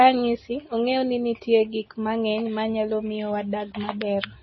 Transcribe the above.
ranyisi, ong'eyo ni nitie gik mang'eny ma nyalo miyo wadag maber.